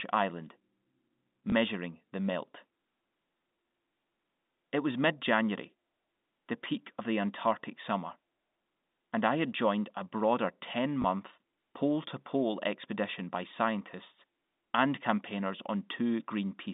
Island, measuring the melt. It was mid January, the peak of the Antarctic summer, and I had joined a broader 10 month pole to pole expedition by scientists and campaigners on two Greenpeace